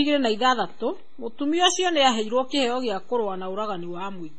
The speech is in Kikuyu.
2006, mũtumia ũcio nĩ aheirwo kĩheo gĩa kũrũa na ũragani wa mũingĩ.